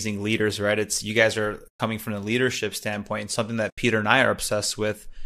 leaders, right? It's you guys are coming from a leadership standpoint, something that Peter and I are obsessed with